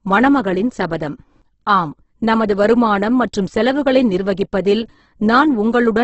மணமகளின் சபதம்: ஆம், நமது வருமானம் மற்றும் செலவுகளை நிர்வகிப்பதில் நான் உங்களுடன்